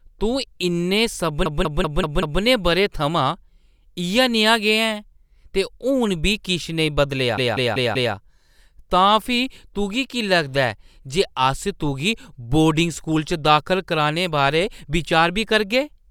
तूं इʼनें सभनें बʼरें थमां इʼयै नेहा गै ऐं ते हून बी किश नेईं बदलेआ, तां फ्ही तुगी की लगदा ऐ जे अस तुगी बोर्डिंग स्कूल च दाखल कराने बारै बिचार बी करगे?